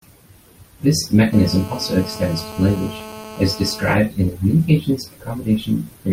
This mechanism also extends to language, as described in the Communication Accommodation